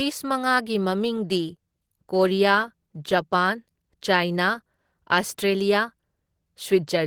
ꯃꯉꯥꯒꯤ ꯃꯃꯤꯡꯗꯤ Korea, Japan, China, Australia, Switzerland.